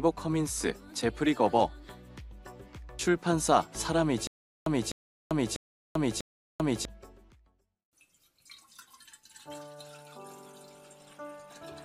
커민스, 제프리 거버 출판사 사람의 집